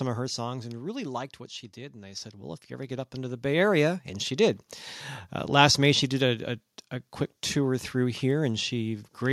some of her songs and really liked what she did. And they said, Well, if you ever get up into the Bay Area, and she did. Uh, last May, she did a, a, a, quick tour through here and she